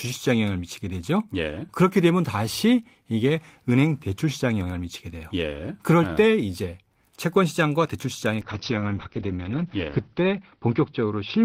주식 시장에 영향을 미치게 되죠. 예. 그렇게 되면 다시 이게 은행 대출 시장에 영향을 미치게 돼요. 예. 그럴 예. 때 이제 채권 시장과 대출 시장이 같이 영향을 받게 되면은 예. 그때 본격적으로 실물